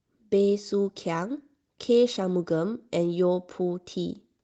Bey Soo Khiang K Shanmugam and Yo Po Tee